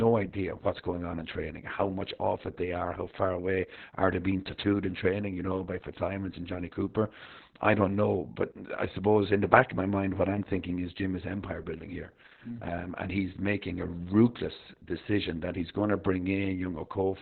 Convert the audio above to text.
no idea what's going on in training, how much off it they are, how far away are they being tattooed in training, you know, by Fitzsimons and Johnny Cooper. I don't know, but I suppose in the back of my mind, what I'm thinking is Jim is empire building here, mm. um, and he's making a ruthless decision that he's going to bring in young Okofig